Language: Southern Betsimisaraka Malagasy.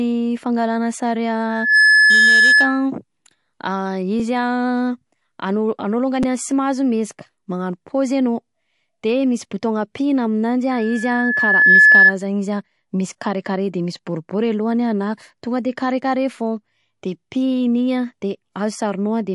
ny fangalana sary nomerika,a izy an, anao longanay any tsy mahazo mihetsika, magnano pôzy anao, de misy botogna pihana aminazy an misy karazany izy an ,misy karekare de misy boribory i lohany an na tonga de karekare fogna, de pihina iny an, de azo sarinao, an de